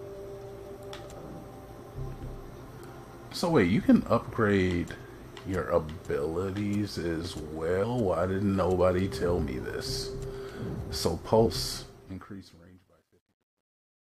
So wait, you can upgrade your abilities as well? Why didn't nobody tell me this? So Pulse increase range by 50%, doubles